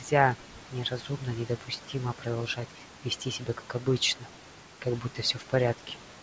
Нельзя, неразумно недопустимо продолжать вести себя как обычно, как будто все в порядке.